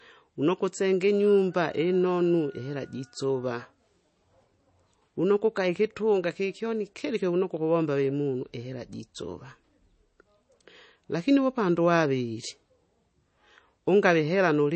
Unokwa usenge inyumba inonu ihera jisova, unokwa uka ikitunga kikyoni kiri kiunokwa ukuvomba vemunu ihera jisova. Lakini uwupande uwavili, ungave hera